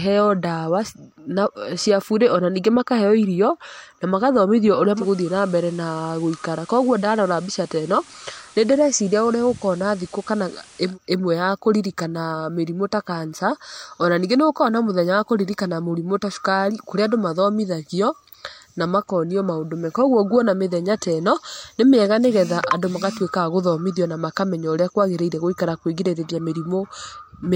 makĩheyo ndawa cia buri, ona ningĩ makaheyo irio, na magathomithio ũrĩa mabatiĩ gũthiĩ na mbere na gũikara, koguo ndarora mbica ta ĩno nĩ ndĩreciria ũrĩa gũkoragwo na thikũ kama ĩmwe ya kũririkana mĩrimũ ta cancer , ona ningĩ nĩ gũkoragwo na mũthenya wa kũririkana mũrimũ ta cukari kũrĩa andũ mathomithagio, na makonio maũndũ mega, koguo nguona mĩthenya ta ĩno nĩ mĩega nĩgetha andũ magatuika agũthomithio na makamenya ũrĩa kwagĩrĩire gũikara kwĩrigĩrĩria mĩrimũ